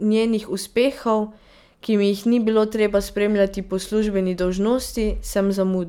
njenih uspehov, ki mi jih ni bilo treba spremljati po službeni dolžnosti, sem zamudil.